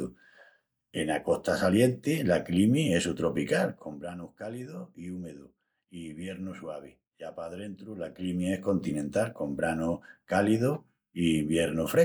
Ena costa salienti, la climi es sutropical, con branus cálidus i úmidus, i iviernus suavis. Ya pa drentu la climi es continental, con branus cálidus i iviernus